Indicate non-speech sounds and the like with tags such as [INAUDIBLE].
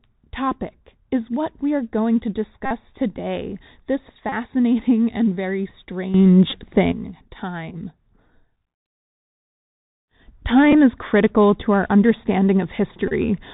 topic is what we are going to discuss today this fascinating [LAUGHS] and very strange thing time. Time is critical to our understanding of history,